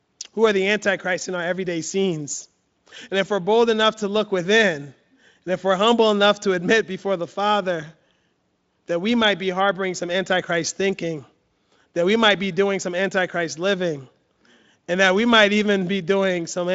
Who are the antichrists in our everyday scenes? And if we're bold enough to look within, and if we're humble enough to admit before the Father that we might be harboring some antichrist thinking, that we might be doing some antichrist living, and that we might even be doing some